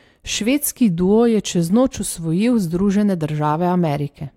Švedski duo je čez noč osvojil Združene države Amerike.